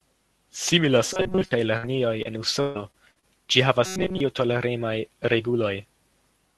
Similas al multaj lernejoj en usono, ĝi havas nenio-toleremaj reguloj.